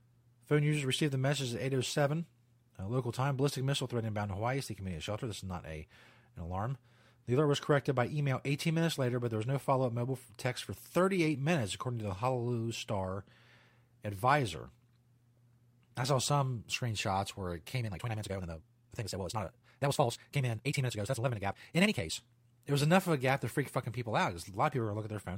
Phone users received the message at 8:07 uh, local time. Ballistic missile threat inbound to Hawaii State Community Shelter. This is not a an alarm. The alert was corrected by email 18 minutes later, but there was no follow up mobile text for 38 minutes, according to the Honolulu Star Advisor. I saw some screenshots where it came in like 29 minutes ago, and then the the thing that said, "Well, it's not a," that was false. Came in 18 minutes ago, so that's an 11 minute gap. In any case, it was enough of a gap to freak fucking people out because a lot of people are looking at their phone